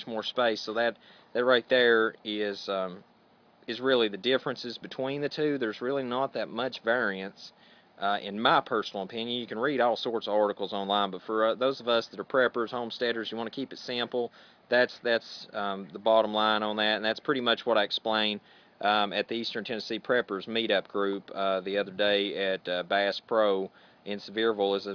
more space. So that that right there is um, is really the differences between the two. There's really not that much variance. Uh, in my personal opinion, you can read all sorts of articles online, but for uh, those of us that are preppers, homesteaders, you want to keep it simple. That's that's um, the bottom line on that, and that's pretty much what I explained um, at the Eastern Tennessee Preppers Meetup Group uh, the other day at uh, Bass Pro in Sevierville. Is